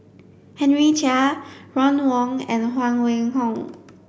Henry Chia Ron Wong and Huang Wenhong